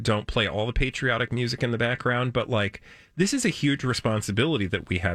don't play all the patriotic music in the background but like this is a huge responsibility that we have